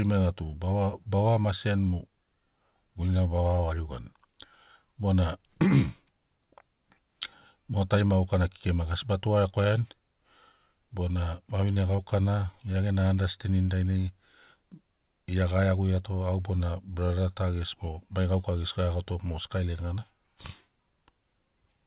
maiga tu bava ba gwa maseani mu gurina baga varigoni bona mo tarima gaukana kekei maki asi ba tugaregwaiani bona vavine gaukana gia gena andastendin dainai gia ga iaguiato au bona brada ta gesi mogo mai gauka gesi ga iago to skailain gana